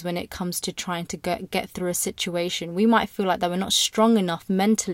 when it comes to trying to get, get through a situation. We might feel like that we're not strong enough mentally